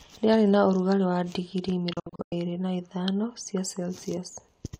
Rĩarĩ na ũrugarĩ wa digirii mĩrongo ĩrĩ na ithano cia Selsiasi.